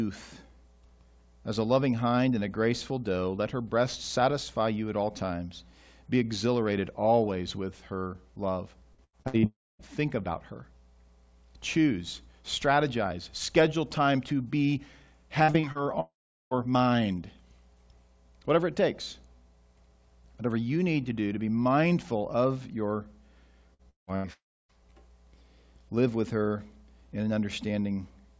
youth. As a loving hind and a graceful doe, let her breast satisfy you at all times be exhilarated always with her love. How do you Think about her. Choose, strategize, schedule time to be having her your mind. Whatever it takes. Whatever you need to do to be mindful of your wife. Live with her in an understanding